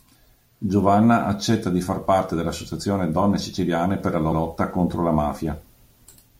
Giovanna accetta di far parte dell'Associazione donne siciliane per la lotta contro la mafia.